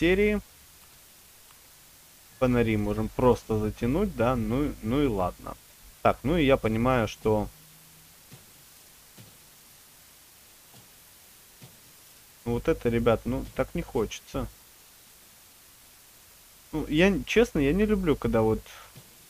серии. Фонари можем просто затянуть, да, ну, ну и ладно. Так, ну и я понимаю, что... Ну, вот это, ребят, ну так не хочется. Ну, я, честно, я не люблю, когда вот